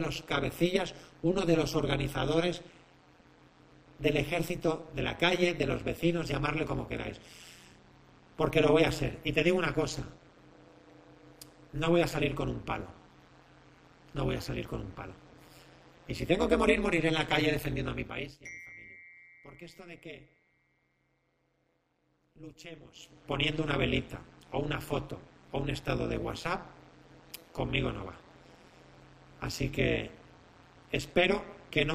los cabecillas, uno de los organizadores del ejército, de la calle, de los vecinos, llamarle como queráis. Porque lo voy a hacer. Y te digo una cosa, no voy a salir con un palo. No voy a salir con un palo. Y si tengo que morir, moriré en la calle defendiendo a mi país y a mi familia. Porque esto de que luchemos poniendo una velita o una foto o un estado de WhatsApp, conmigo no va. Así que espero que